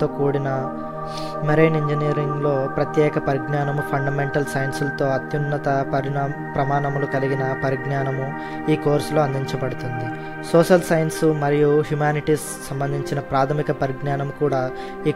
కూడిన మెరైన్ ఇంజనీరింగ్లో ప్రత్యేక పరిజ్ఞానము ఫండమెంటల్ సైన్సులతో అత్యున్నత పరిణా ప్రమాణములు కలిగిన పరిజ్ఞానము ఈ కోర్సులో అందించబడుతుంది సోషల్ సైన్స్ మరియు హ్యుమానిటీస్ సంబంధించిన ప్రాథమిక పరిజ్ఞానం కూడా ఈ